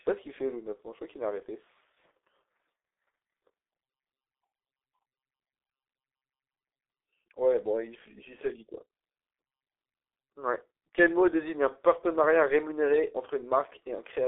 pas ce qu'il fait lui maintenant. Je crois qu'il a arrêté. Ouais, bon, il f- il vit sa vie, quoi. Ouais. Quel mot désigne un partenariat rémunéré entre une marque et un